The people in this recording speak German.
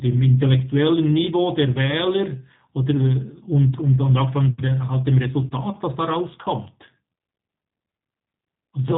dem intellektuellen Niveau der Wähler oder, äh, und, und, und auch dann der, halt dem Resultat, was da rauskommt. Also,